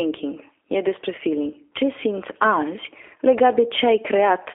thinking, e despre feeling. Ce simți azi legat de ce ai creat